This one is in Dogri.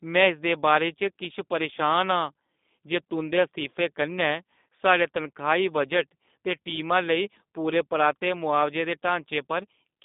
मैं इसदे बारे च किश परेशान आं जे तुंʼदे इस्तीफे कन्नै साढ़े तनखाही बजट ते टीमा लेई पूरे-पराते मुआवजे दे ढांचे पर